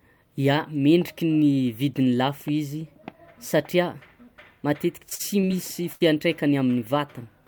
Ya mendriky ny vidiny lafo izy satria matetiky tsy misy fiantraikany amin'ny vatagna